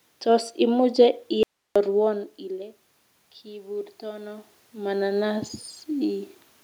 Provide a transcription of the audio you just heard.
Tos' imuche iarorwon ile kiiburtono mananas ii